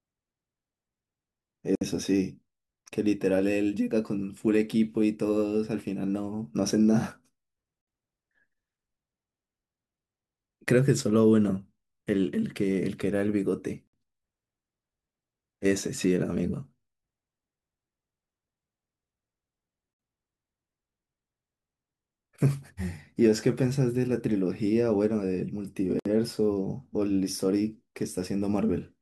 Eso sí, que literal él llega con full equipo y todos al final no, no hacen nada. Creo que solo uno, el, el que, el que era el bigote. Ese sí era amigo. ¿Y es qué pensás de la trilogía, bueno, del multiverso o el story que está haciendo Marvel?